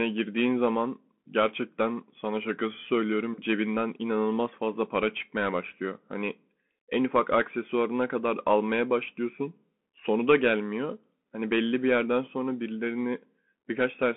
girdiğin zaman gerçekten sana şakası söylüyorum cebinden inanılmaz fazla para çıkmaya başlıyor. Hani en ufak aksesuarına kadar almaya başlıyorsun. Sonu da gelmiyor. Hani belli bir yerden sonra birilerini birkaç